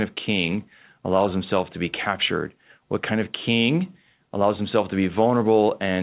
of king allows himself to be captured? What kind of king allows himself to be vulnerable and